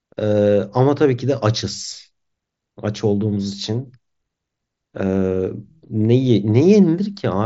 Ee, ama tabii ki de açız. Aç olduğumuz için. Ee, ne, ye- ne yenilir ki